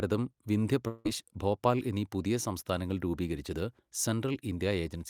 വിന്ധ്യപ്രദേശ്, ഭോപ്പാൽ എന്നീ പുതിയ സംസ്ഥാനങ്ങൾ രൂപീകരിച്ചത് സെൻട്രൽ ഇന്ത്യ ഏജൻസിയിൽ